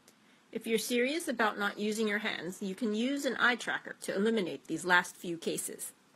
If you're serious about not using your hands, you can use an eye tracker to eliminate these last few cases.